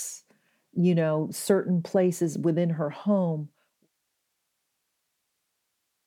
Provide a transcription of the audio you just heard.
you know, certain places within her home where tragedy struck